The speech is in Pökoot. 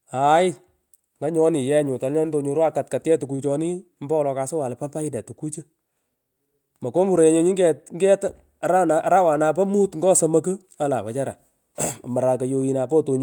ye tukuchuni ompowolo kasuwan lo po paida tukuchu mokumpuronye nyini ket nyiket nyiket arawanay po mut ngo somoku olan wechara wechara omoran napo koyoghitonyoru